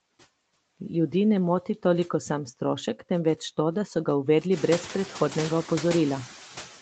Ljudi ne moti toliko sam strošek, temveč to, da so ga uvedli brez predhodnega opozorila.